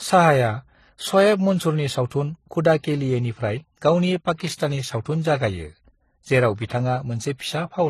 शाहआ श'एब मंसूरनि सावथुन खुदा के लिएनिफ्राय गावनि पाकिस्तानी सावथुन जागायो, जेराव बिथाङा मोनसे फिसा फाव